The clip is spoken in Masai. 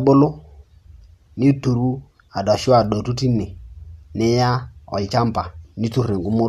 ebulu nituru arashu adotu tine niya olchamba, nitur eng'umoto